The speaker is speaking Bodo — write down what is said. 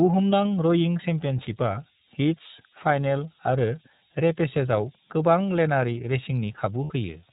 बुहुमनां रयिं चेम्पियनशिपा हीट्स, फाइनेल आरो रेपेचेजाव गोबां-लेनारि रेसिंनि खाबु होयो।